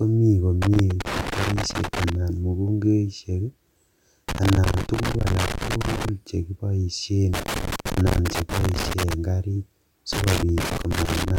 komi komie beterisiek anan mukungoisiek ii anan tuguk alantuguk alak tugul chekiboishen anan chekiboishen en karit sikobit komanan